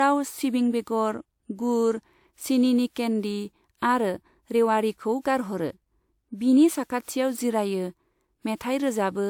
सिबिं बेगर, गुर, सिनिनि केन्डी आरो रेवाड़ीखौ गारहरो, बिनि साखाथियाव जिरायो, मेथाइ रोजाबो